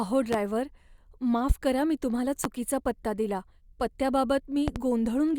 अहो ड्रायव्हर! माफ करा मी तुम्हाला चुकीचा पत्ता दिला. पत्त्याबाबत मी गोंधळून